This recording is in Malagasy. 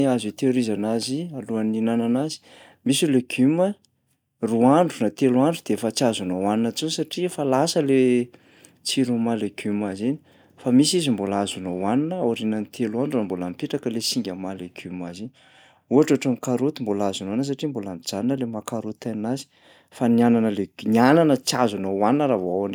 azo hitahirizana azy alohan'ny ihinanana azy. Misy legioma roa andro na telo andro de efa tsy azonao hohanina intsony satria efa lasa lay tsiro maha-legioma azy iny fa misy izy mbola azonao hohanina ao aorianan'ny telo andro raha mbola mipetraka lay singa maha-legioma azy iny. Ohatra ohatran'ny karaoty mbola azonao hohanina satria mbola mijanona lay maha-karaoty anazy fa ny anana leg- ny anana tsy azonao hohanina raha vao ao